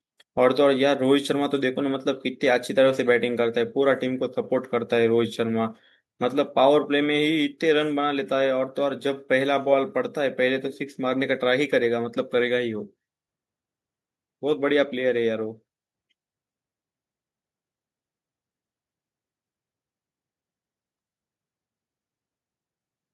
और तो और यार रोहित शर्मा तो देखो ना मतलब कितनी अच्छी तरह से बैटिंग करता है पूरा टीम को सपोर्ट करता है रोहित शर्मा मतलब पावर प्ले में ही इतने रन बना लेता है और तो और जब पहला बॉल पड़ता है पहले तो सिक्स मारने का ट्राई ही करेगा मतलब करेगा ही वो बहुत बढ़िया प्लेयर है यार वो